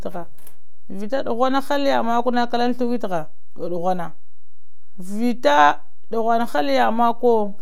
thiwitah vita duhima haliya makuwana kalan thuwitaha to duhuna vita duhunb uwo